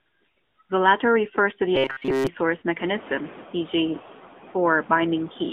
The latter refers to the Xt resource mechanism, e.g., for binding